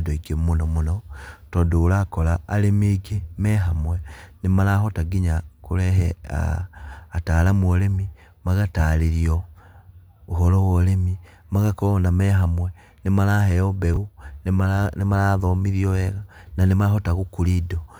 andu aingĩ mũno mũno tondũ ũrakora arĩmi aingĩ mehamwe nĩ marahota nginya kũrehe ataramu a ũrĩmi magatarĩrio, ũhoro wa ũrĩmi, magakorwo ona me hamwe nĩ maraheo mbeũ nĩ mara nĩ marathomithio wega na nĩ marahota gũkũria indo.